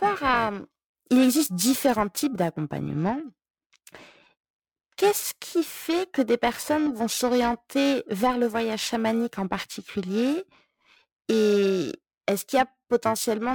rapport à, il existe différents types d'accompagnement. Qu'est-ce qui fait que des personnes vont s'orienter vers le voyage chamanique en particulier Et est-ce qu'il y a potentiellement